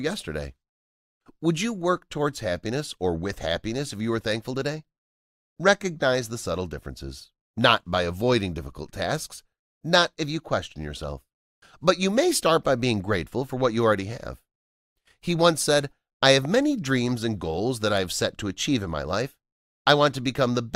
yesterday. Would you work towards happiness or with happiness if you were thankful today? Recognize the subtle differences, not by avoiding difficult tasks, not if you question yourself. But you may start by being grateful for what you already have. He once said, I have many dreams and goals that I have set to achieve in my life. I want to become the